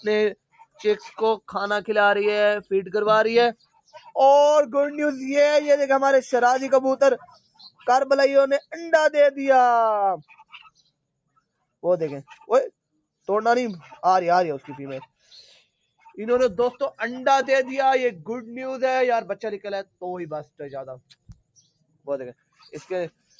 अपने चिक्स को खाना खिला रही है फीड करवा रही है और गुड न्यूज ये ये देख हमारे शराजी कबूतर कर ने अंडा दे दिया वो देखें ओए तोड़ना नहीं आ रही आ रही है उसकी फीमेल इन्होंने दोस्तों अंडा दे दिया ये गुड न्यूज है यार बच्चा निकल है तो ही बस ज्यादा वो देखें इसके